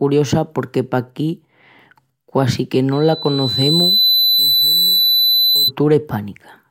curiosa porque paquí quasi que no la conocemus en huendu coltura ispánica.